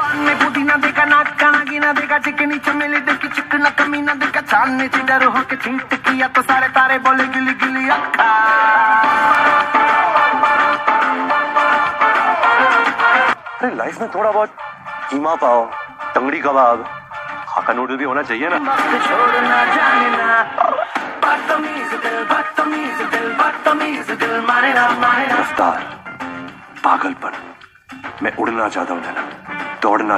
पुदीना देखा देखा देखी देखा चांद ने किया तो सारे तारे बोले गिली गिली अरे लाइफ में थोड़ा बहुत कीमा पाओ टंगड़ी कबाब खाका नूडल भी होना चाहिए ना रफ्तार पागलपन मैं उड़ना चाहता हूँ नैना दौड़ना